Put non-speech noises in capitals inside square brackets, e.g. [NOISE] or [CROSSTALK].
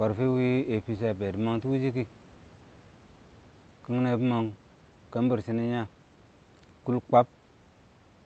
kɔrfɪ wɪ aa p c ə bɛ dɪ məngtɔ wɪshɪ kɪ, [NOISE] kɪng nɛ bɪ məng kəmbɪr shɪnɪn yəəm, [NOISE] kʊl kɔɔb,